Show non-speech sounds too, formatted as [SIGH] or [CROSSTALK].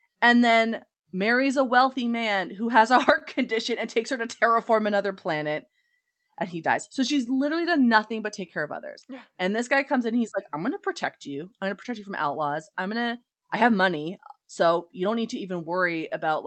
And then marries a wealthy man who has a heart [LAUGHS] condition and takes her to terraform another planet and he dies. So she's literally done nothing but take care of others. Yeah. And this guy comes in he's like, I'm going to protect you. I'm going to protect you from outlaws. I'm going to, I have money. So you don't need to even worry about